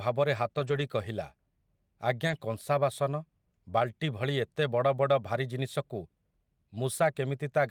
ଭାବରେ ହାତଯୋଡ଼ି କହିଲା, ଆଜ୍ଞା କଂସା ବାସନ, ବାଲ୍ଟି ଭଳି ଏତେ ବଡ଼ ବଡ଼ ଭାରି ଜିନିଷକୁ ମୂଷା କେମିତି ତା'